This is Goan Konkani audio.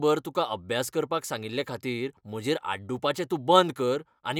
तुका अभ्यास करपाक सांगिल्लेखातीर म्हजेर आड्डूपाचे तूं बंद कर आनी